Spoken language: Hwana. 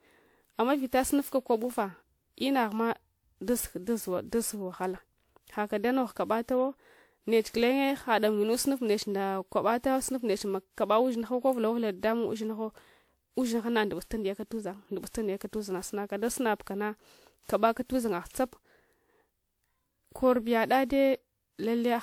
amma vita sunupka kobu fah inaghma ɗas ɗas ɗas wahala haka danogh kabatawo nech gulenye hadangwenu sunf nechu nda kabata sunuf nech kaba ushinghau ko vula qwa vula ɗaɗamung ushingho ushingha nadubustaliyaka uszang ndusta ndiyak tuzang sunaka dasunabukana kabakatuzangah tsap korbu yadade lave